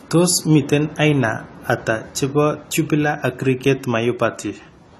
Tos miten aina ata chebo tubular aggregate myopathy ?